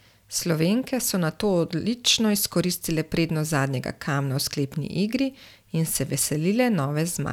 Slovenke so nato odlično izkoristile prednost zadnjega kamna v sklepni igri in se veselile nove